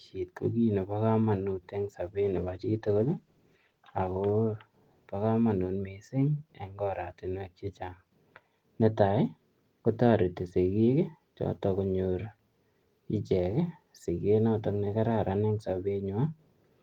ko pakamanut missing amun netai kotaritii siggiik chotok konyoor icheeg sikeet nekararan